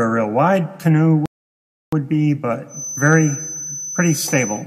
real wide canoe would be, but very, pretty stable.